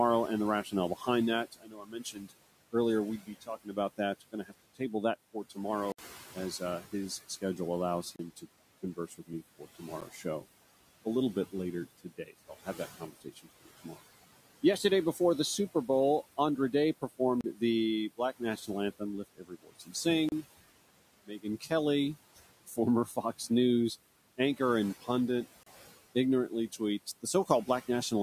tomorrow and the rationale behind that. I know I mentioned earlier we'd be talking about that. Going to have to table that for tomorrow as uh, his schedule allows him to converse with me for tomorrow's show a little bit later today. So I'll have that conversation for you tomorrow. Yesterday, before the Super Bowl, Andra Day performed the Black National Anthem, Lift Every Voice and Sing. Megyn Kelly, former Fox News anchor and pundit, ignorantly tweets the so-called black national